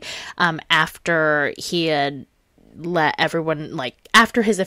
um, after he had let everyone, like, after his